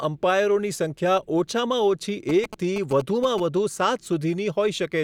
અમ્પાયરોની સંખ્યા ઓછામાં ઓછી એકથી વધુમાં વધુ સાત સુધીની હોઈ શકે